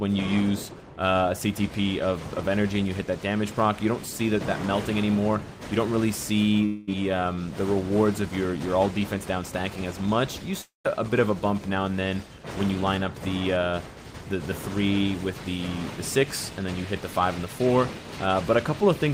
when you use uh, CTP of, of energy and you hit that damage proc. You don't see that that melting anymore. You don't really see the um, the rewards of your, your all defense down stacking as much. You a, a bit of a bump now and then when you line up the uh, the, the three with the, the six, and then you hit the five and the four. Uh, but a couple of things